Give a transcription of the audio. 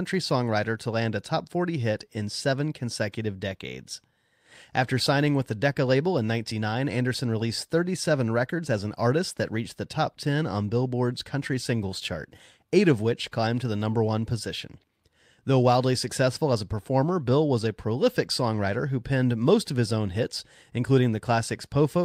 country songwriter to land a top 40 hit in seven consecutive decades. After signing with the Decca label in 1959, Anderson released 37 records as an artist that reached the top 10 on Billboard's country singles chart, eight of which climbed to the number one position. Though wildly successful as a performer, Bill was a prolific songwriter who penned most of his own hits, including the classics Po